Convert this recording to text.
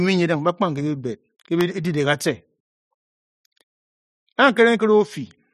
muu nyiding bǎ kpang kě bei bed, ké edídè katce en nkere, nkere o-fii